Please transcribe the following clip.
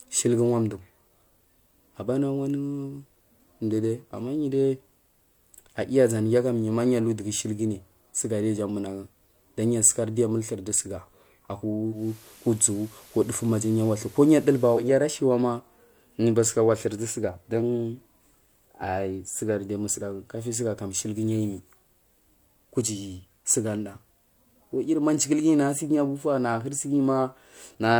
shilgu wan mdu abana wanu mdudi ama aiya ʒadi giya kam manyuhudupa shiligu kam sugar dai jan diyu aʒari dunyu asukari diyu amuthrdu sugar akwa uʒu akwa dugu siyu awathu kwa niyu aduba wuwa giya ara shmwa niyu bathuka wathuri du sugar dun aiyi sugan musdagu kafi sugar kam shulgu niyu yimai kuju sugar anuda ko iri danchikul nagu abufa nagu ahursugay ma na